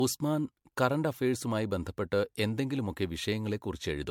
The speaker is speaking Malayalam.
ഉസ്മാൻ കറന്റ് അഫയഴ്സുമായി ബന്ധപ്പെട്ട് എന്തെങ്കിലുമൊക്കെ വിഷയങ്ങളെക്കുറിച്ചെഴുതും.